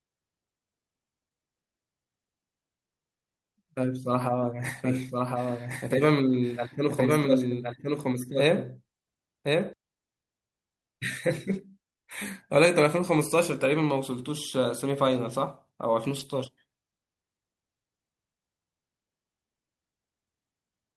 طيب بصراحه اه، يعني يعني تقريبا من 2015 ايه؟ اه لا انت من 2015 تقريبا ما وصلتوش آه، سيمي فاينال صح؟ او 2016